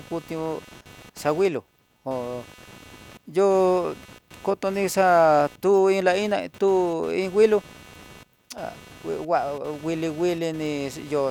xukutión ha nguilo yo'o kotoni xa'á tu iin la ina tu iin nguilo ha nguengua nguili nguili ni yo